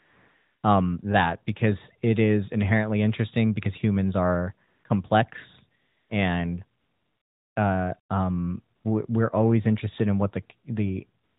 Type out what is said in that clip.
um, that because it is inherently interesting because humans are complex and uh, um, we're always interested in what the the